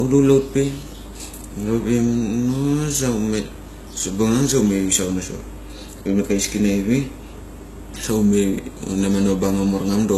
da kule hutpe, kule hutpe imono sa. Sabangang sa humet savono sava bang. Humet ka heiski na avik, hut na mano abangam amor ngam dok